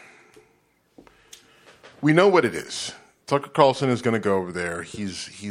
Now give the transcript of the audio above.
we know what it is. Tucker Carlson is going to go over there. He's he's